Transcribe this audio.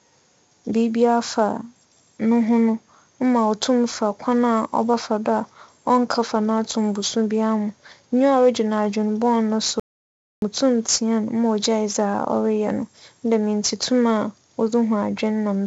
biribi afa no ho no mma otum fa kwan a ͻbɛfa do a ͻnnkɛfa no ato mbusu biara mu. Nyia ͻrodwen adwen bͻn no so, mutum tsia no ma ogyaa dza ͻreyɛ no. Ne dɛm ntsi, tum a wͻdze hu adwen na